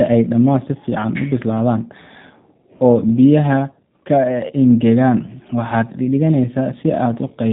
ay dhammaan si fiican u bislaadaan oo biyihii ka engegaan, waxaad dhiganaysaa si ay u